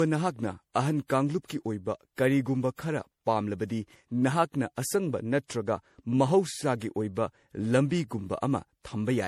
ꯅꯍꯥꯛꯅ ꯑꯍꯟ ꯀꯥꯡꯂꯨꯞꯀꯤ ꯑꯣꯏꯕ ꯀꯔꯤꯒꯨꯝꯕ ꯈꯔ ꯄꯥꯝꯂꯕꯗꯤ, ꯅꯥꯍꯛꯅ ꯑꯁꯪꯕ ꯅꯠꯇ꯭ꯔꯒ ꯃꯍꯧꯁꯥꯒꯤ ꯑꯣꯏꯕ ꯂꯝꯕꯤꯒꯨꯝꯕ ꯑꯃ ꯊꯝꯕ ꯌꯥꯏ꯫